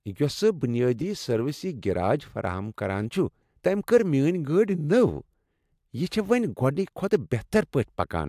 یۄسہٕ بنیٲدی سروس یہ گراج فراہم چھ کران، تٔمۍ کٔر میٲنۍ گٲڑۍ نٔو، یہ چھےٚ وۄنۍ گۄڑنکہ کھۄتہٕ بہترپٲٹھۍ پکان۔